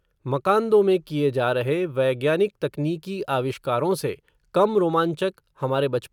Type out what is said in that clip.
Macondo में किये जा रहे, वैज्ञानिक तकनीकी आविष्कारों से, कम रोमांचक, हमारे बचपन